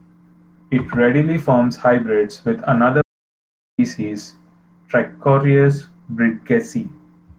It readily forms hybrids with another species, Trichocereus bridgesii.